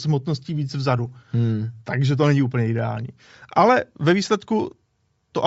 s hmotností víc vzadu. Hmm. Takže to není úplně ideální. Ale ve výsledku to